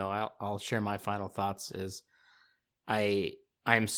know, I'll, I'll share my final thoughts. Is I I am